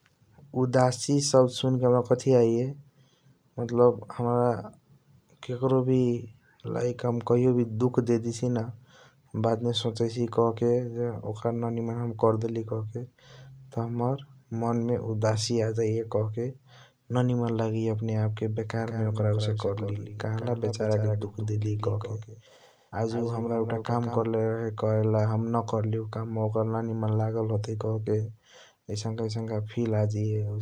उदासी सबद सुन के हाम्रा कथी आइय मतलब हाम्रा ककरों वी लाइक हम कहियों वी दुख देड़ीसी न । बदमे सोचैसि कहके लाइक हम ओकर ननीमान कार्डेलि कहके त हाम्रा मन मे उआदासी आजाइया कहके । ननीमान लागैया अपने अप मे बेकार आउसे कर्ली कहेला बेचार के दुख देली कहके आजू हाम्रा एउटा काम कहले रहे । करेला हम न कर्ली उ काम ओकर ननीमान लगल होतई कहके आईसंक आईसंक फ़ील आजाइया